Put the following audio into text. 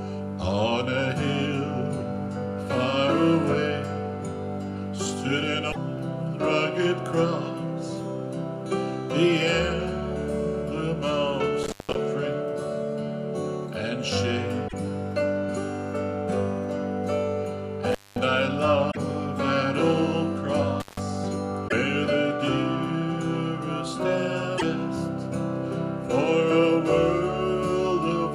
On a hill far away stood an old rugged cross